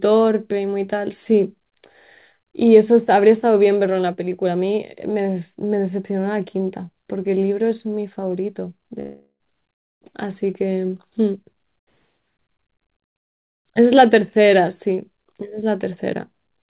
torpe y muy tal. Sí. Y eso está- habría estado bien verlo en la película. A mí me, des- me decepcionó la quinta, porque el libro es mi favorito, de Así que mm, esa es la tercera, sí. Esa es la tercera.